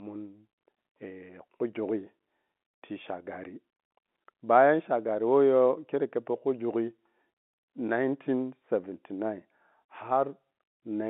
mun khu thughui ti shagari baya shagari weh yo khero keppo ichu jughi nineteen seventy nine har